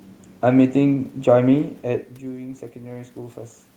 I'm meeting Jaimie at Juying Secondary School first